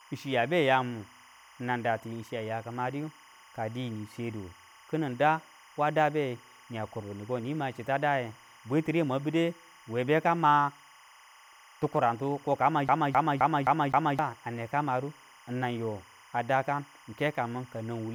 chiya be yamu nang dati chiya ya ki madi diyi. Ka di ni swedu kini da wa dabe niyang kurbu niko nima chi ya daye, bwe tire mwan bide we bekama tukurantu koka ma da, a ne ka madu nang yo a dakan ke kamin ka nan wuwule